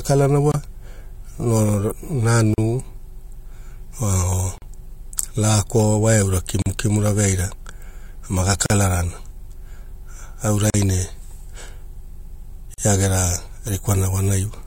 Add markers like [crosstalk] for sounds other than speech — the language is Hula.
kalana wa [hesitation] nanu, [hesitation] lako waeaura kimukimura veaira gakalarana. Aurai ne ia gera rikwana vonai.